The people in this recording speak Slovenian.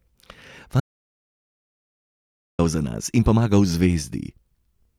za nas in pomagal Zvezdi.